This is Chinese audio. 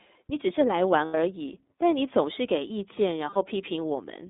你只是来玩而已，但你总是给意见，然后批评我们。